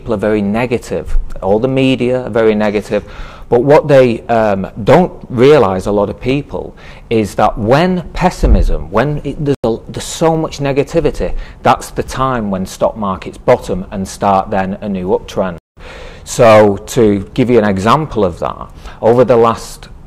are very negative. All the media are very negative. But what they um, don't realize, a lot of people, is that when pessimism, when it, a, there's so much negativity, that's the time when stock markets bottom and start then a new uptrend. So, to give you an example of that, over the last